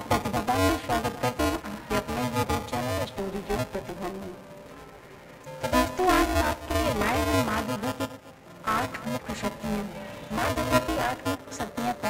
प्रतिभा पांडे स्वागत करती हूँ आपके अपने YouTube channel story zone Pratibha में तो दोस्तों आज हम आपके लिए लाए हैं माँ दुर्गा की आठ मुख्य शक्तियाँ माँ दुर्गा की आठ मुख्य शक्तियाँ